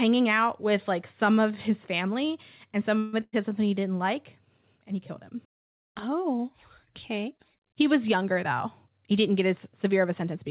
hanging out with like some of his family and somebody said something he didn't like and he killed him. Oh, okay. He was younger though. He didn't get as severe of a sentence